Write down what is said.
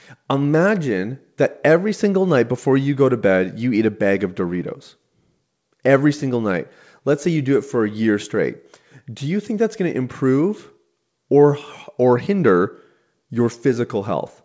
Imagine that every single night before you go to bed, you eat a bag of Doritos. Every single night. Let's say you do it for a year straight. Do you think that's going to improve or or hinder your physical health?